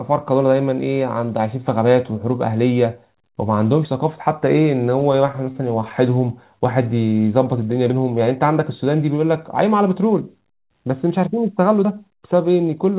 الأفارقة دول دايما إيه عند عايشين في غابات وحروب أهلية وما عندهمش ثقافة حتى إيه إن هو واحد مثلا يوحدهم واحد يظبط الدنيا بينهم يعني أنت عندك السودان دي بيقول لك قايمة على بترول بس مش عارفين يستغلوا ده بسبب إيه؟ ان كل